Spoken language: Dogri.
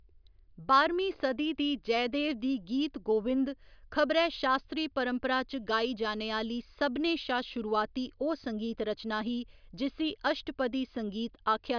बाह्‌रमीं सदी दी जयदेव दी गीत गोविंद खबरै शास्त्रीय परंपरा च गाई जाने आह्‌ली सभनें शा शुरुआती ओह्‌‌ संगीत रचना ही जिस्सी अष्टपदी संगीत आखेआ